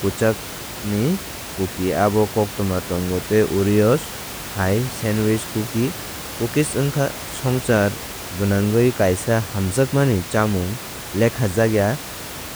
kwchak ni kuki abo koktwma tongo tei oreos hai sandwich kuki. Cookies wngkha swngchar gwnangwi kaisa hamjakmani chamung lekhajakya